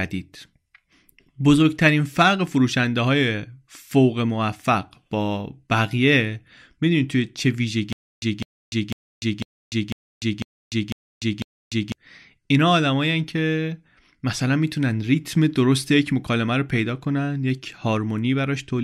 جدید بزرگترین فرق فروشنده های فوق موفق با بقیه میدونید توی چه ویژگی اینا آدمایی که مثلا میتونن ریتم درست یک مکالمه رو پیدا کنن یک هارمونی براش تولید